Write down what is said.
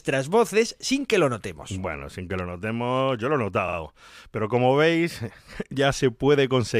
nuestras voces sin que lo notemos? Bueno, sin que lo notemos, yo lo he notado. Pero como veis, ya se puede conseguir